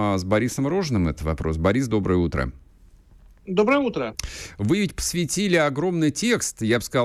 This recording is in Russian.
а, с Борисом Рожным этот вопрос. Борис, доброе утро. Доброе утро. Вы ведь посвятили огромный текст, я бы сказал,